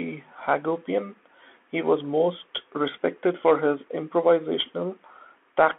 G. Hagopian, he was most respected for his improvisational